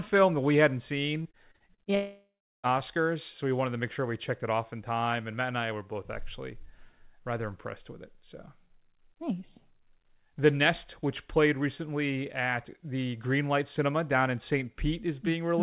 film that we hadn't seen. Yeah. Oscars, so we wanted to make sure we checked it off in time. And Matt and I were both actually rather impressed with it. So nice. The Nest, which played recently at the Greenlight Cinema down in St. Pete, is being mm-hmm.